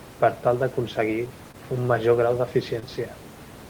per tal d'aconseguir un major grau d'eficiència.